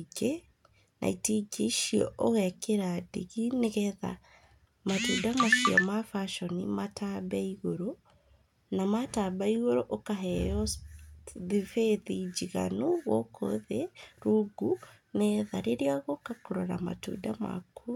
na itingĩ icio ũgekĩra ndigi nĩgetha matunda macio ma baconi matambe igũrũ, na matamba igũrũ ũkaheyo thibĩci njiganu gũkũ thĩ, rungu nĩgetha rĩrĩa ũgũka kũrora matunda maku